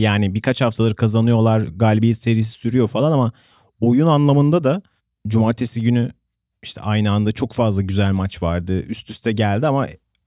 Yani birkaç haftadır kazanıyorlar galibiyet serisi sürüyor falan ama oyun anlamında da cumartesi günü işte aynı anda çok fazla güzel maç vardı. Üst üste geldi ama